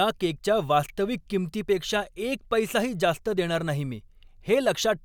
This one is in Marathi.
केकच्या वास्तविक किंमतीपेक्षा एक पैसाही जास्त देणार नाही मी! हे लक्षात